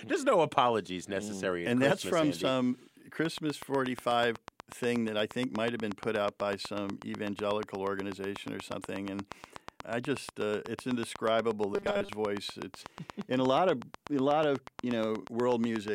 no apologies necessary. and Christmas, that's from Andy. some Christmas 45 thing that I think might have been put out by some evangelical organization or something. And I just uh, it's indescribable the guy's voice. It's in a lot of a lot of you know world music,